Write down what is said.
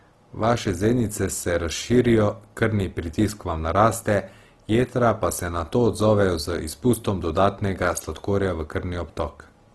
Vaše zenice se razširijo, krvni pritisk vam naraste, jetra pa se na to odzovejo z izpustom dodatnega sladkorja v krvni obtok.